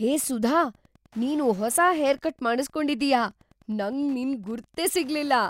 ಹೇ ಸುಧಾ, ನೀನು ಹೊಸ hair cut ಮಾಡಿಸ್ಕೊಂಡಿದೀಯ! ನಂಗ್‌ ನಿನ್ ಗುರ್ತೇ ಸಿಗ್ಲಿಲ್ಲ!